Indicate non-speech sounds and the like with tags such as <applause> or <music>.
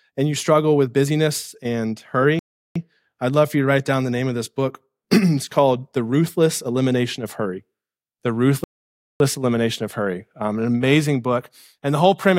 and you struggle with busyness and hurry, I'd love for you to write down the name of this book. <clears throat> it's called The Ruthless Elimination of Hurry. The Ruthless Elimination of Hurry. Um, an amazing book. And the whole premise